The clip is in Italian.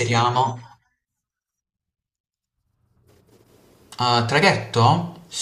inseriamo. a traghetto?